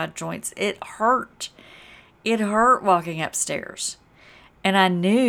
my joints. It hurt. It hurt walking upstairs. And I knew